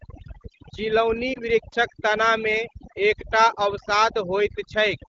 चिलौनी वृक्षक तनामे एक टा अवसाद होइत छैक।